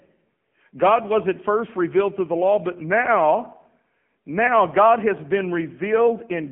God was at first revealed through the law, but now, now God has been revealed in